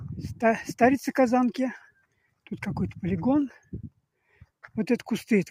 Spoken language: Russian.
старица казанки, тут какой-то полигон. Вот это кусты, это